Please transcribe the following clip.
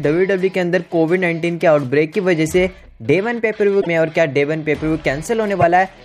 W e के अंदर Covid 19 के आउटब्रेक की वजह से डे वन पेपर व्यू में और क्या day one pay per view cancel होने वाला है